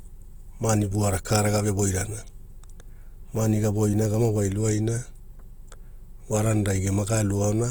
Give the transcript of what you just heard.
maani vuara kaara gave woirana. Maani gavoina gama wailuaina vaarandai gema galu aona,